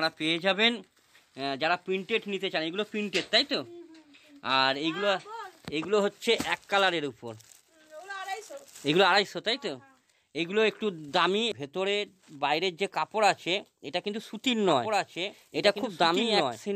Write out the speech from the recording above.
পেয়ে যাবেন যারা প্রিন্টেড নিতে চান এগুলো প্রিন্টেড তাই তো আর এইগুলো এগুলো হচ্ছে এক কালারের উপর এগুলো আড়াইশো তাই তো হ্যাঁ। এগুলো একটু দামি ভেতরে বাইরের যে কাপড় আছে এটা কিন্তু সুতির নয় এটা খুব দামি এক